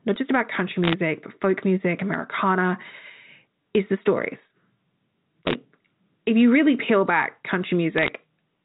not just about country music, but folk music, Americana, is the stories. Like, if you really peel back country music,